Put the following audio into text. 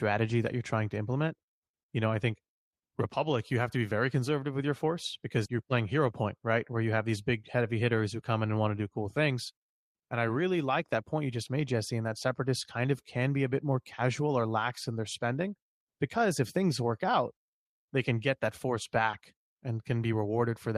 strategy that you're trying to implement. You know, I think Republic, you have to be very conservative with your force because you're playing hero point, right? Where you have these big heavy hitters who come in and want to do cool things. And I really like that point you just made, Jesse, and that separatists kind of can be a bit more casual or lax in their spending because if things work out, they can get that force back and can be rewarded for